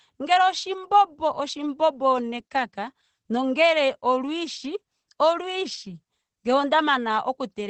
ngele oshimbombo. oshimbombo nekaka. nongele olwiishi olwiishi. Ngele onda mana oku